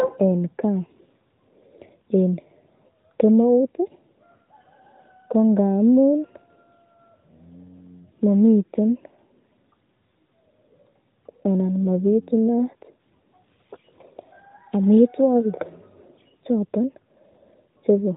eng kas eng kemeut ko ngamun mamiten anan mabitunat amitwokik choton chebo